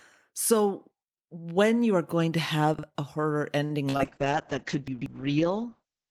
So, when you are going to have a horror ending like that, that could be real,